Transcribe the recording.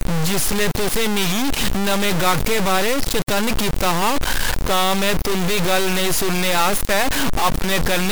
जिसलै तुसें मिगी नमें गाह्‌कै बारै चतन्न कीता हा तां में तुंʼदी गल्ल नेईं सुनने आस्तै अपने कन्नै